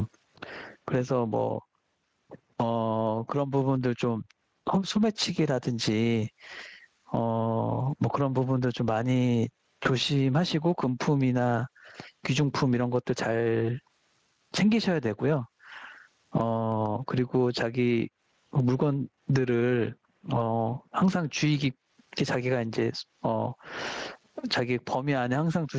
그래서 뭐 어 그런 부분들 좀 소- 소매치기라든지 어 뭐 그런 부분들 좀 많이 조심하시고 금품이나 귀중품 이런 것들 잘 챙기셔야 되고요. 어 그리고 자기 물건들을 어 항상 주의 깊게 자기가 이제 어 자기 범위 안에 항상